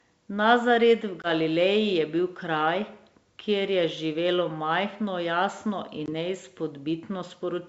Nazaret v Galileji je bil kraj, kjer je živelo majhno, jasno in neizpodbitno